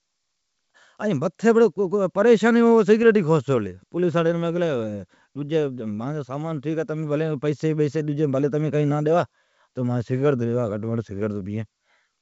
ائین متھی بڑی پریشانی سگریٹ کھوس چھوڑلی۔ مین کیلی ڈجا سامان پیسی بیسی تمین بھلین نا ڈیوا باقی مانجی سگریٹ تو ڈیوا، سگریٹ تو پیئین۔